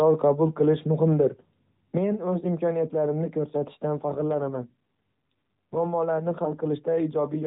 qaror qabul qilish muhimdir. Men o'z imkoniyatlarimni ko'rsatishdan faxrlanaman. Muammolarni hal qilishda ijobiy